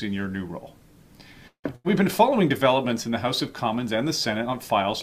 in your new role. Now, we've been following developments in the House of Commons and the Senate on files